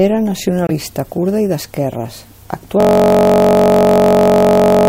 Era nacionalista kurda i d'esquerres, actualment